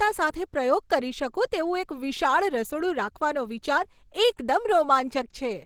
સાથે પ્રયોગ કરી શકું તેવું એક વિશાળ રસોડું રાખવાનો વિચાર એકદમ રોમાંચક છે.